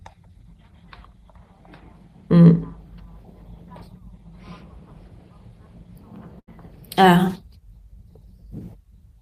Mm. Eh,